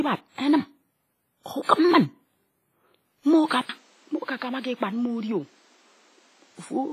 ibad o ukip mmin mmo ekekama ke ekpad mmo edio ofo